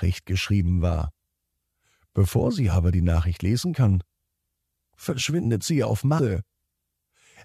geschrieben war. Bevor sie aber die Nachricht lesen kann, verschwindet sie auf Weise.